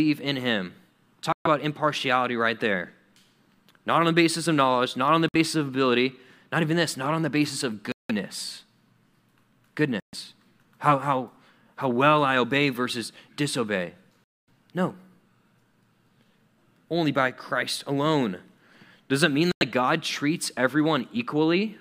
believe in him. Talk about impartiality right there. Not on the basis of knowledge, not on the basis of ability, not even this, not on the basis of goodness. Goodness. How, how, how well I obey versus disobey. No. Only by Christ alone. Does it mean that God treats everyone equally?